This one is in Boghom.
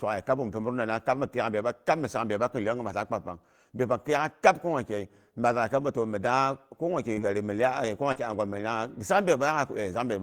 biswaghewu mi pi murna na kab mi sak ɓyepang kap khiyak gha ko ngwaki yei. Ma zaghi kabu mi dangha kogwaki gari, mi lyai ko ngwaki yei. Ghi sak byebang gha ku 'e